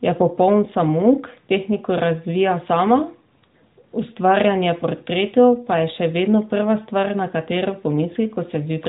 Je popoln samouk, tehniko razvija sama, ustvarjanje portretov pa je še vedno prva stvar, na katero pomisli, ko se zjutraj